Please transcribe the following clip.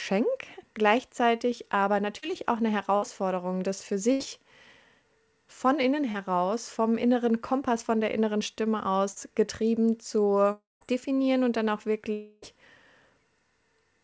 Geschenk, gleichzeitig aber natürlich auch eine Herausforderung, das für sich von innen heraus, vom inneren Kompass, von der inneren Stimme aus getrieben zu definieren und dann auch wirklich